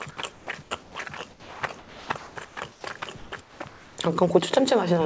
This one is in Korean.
약간 고추 참치 맛이 나는